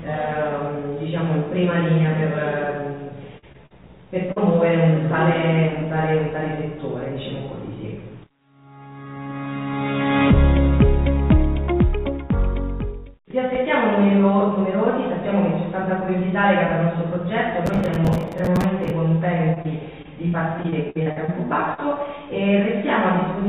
eh, diciamo, in prima linea per, ehm, per promuovere un tale, un, tale, un tale, settore, diciamo così, sì. Vi aspettiamo numerosi sappiamo che c'è tanta curiosità legata al nostro progetto, noi siamo estremamente contenti di partire qui a Campobasso e restiamo a disposizione